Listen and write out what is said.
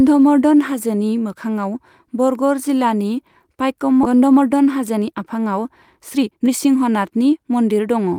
गन्धमर्धन हाजोनि मोखाङाव बरगर जिल्लानि पाइकमल गन्धमर्धन हाजोनि आफाङाव श्री नृसिंहनाथनि मन्दिर दङ।